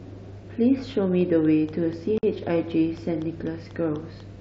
please show me the way to C H I J Saint Nicholas Girls